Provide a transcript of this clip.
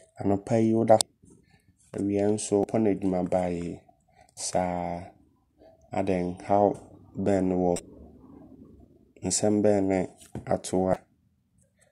Anɔpa yi woda Awia nso wopɔno adwuma baayɛ saa. Adɛn haw bɛn ne wɔɔfam? Nsɛm bɛn ne ato wo a,